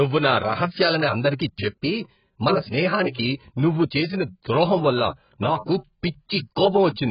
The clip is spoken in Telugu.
నువ్వు నా రహస్యాలని అందరికీ చెప్పి మన స్నేహానికి నువ్వు చేసిన ద్రోహం వల్ల నాకు పిచ్చి కోపం వచ్చింది.